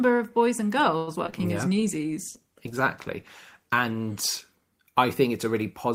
of boys and girls working yeah. as newsies. Exactly. And I think it's a really positive